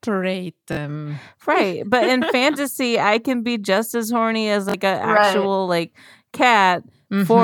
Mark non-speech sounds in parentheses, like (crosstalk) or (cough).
them right (laughs) but in fantasy i can be just as horny as like an right. actual like cat mm-hmm. for